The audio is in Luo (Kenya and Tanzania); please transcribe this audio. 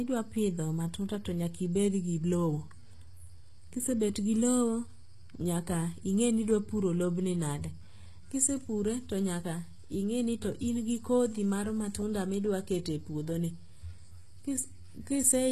idwa pidho matunda to nyaka ibe go lowo. Kisebet gi lowo, nyaka ing'e ni idwa puro lobni nade. Kisepure, to nyaka ing'e ni to in gi kodhi mar matunda midwa kete puodho ni. Kiseikore